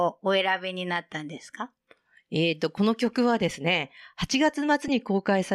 をお選びになったんですかえっ、ー、と、この曲はですね、8月末に公開さ